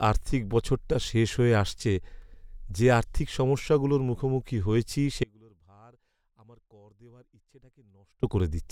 আর্থিক বছরটা শেষ হয়ে আসছে, যে আর্থিক সমস্যাগুলোর মুখোমুখি হয়েছি করে দিচ্ছে!